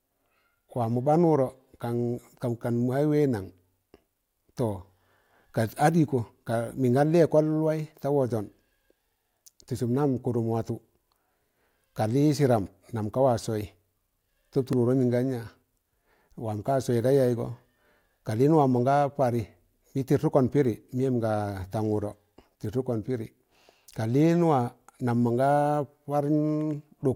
Wamọ ɓan wụrọ kan kan mụ waị wẹ naang, tọ kas ar ịkọ mịn gan lịyẹ kọl waị ta wọzọn, tị sụm nam kụdụm watọ, ka lị sịdam nam ka wa sọọyị, tob tụl wụrọm mịn gan ya wam ka sọọyị da yaịgọ ka lịn wam mọga parị, mị tịrtụkọn pịdị mịyẹm ga tang wụdọ, tịrtụkọn pịdị. Ka lịn wa nam mọnga panụm ɗụka